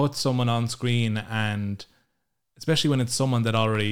put someone on screen and especially when it's someone that already